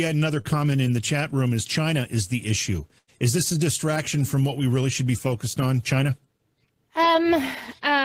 another comment in the chat room is China is the issue. Is this a distraction from what we really should be focused on, China? Um,